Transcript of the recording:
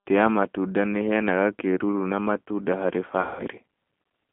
Mĩtĩ ya matunda nĩiheanaga kĩruru na matunda harĩ bamĩrĩ